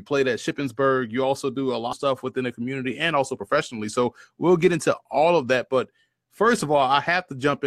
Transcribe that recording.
played at Shippensburg, you also do a lot stuff within the community and also professionally. So we'll get into all of that. But first of all, I have to jump